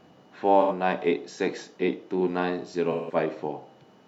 four nine eight six eight two nine Zero five four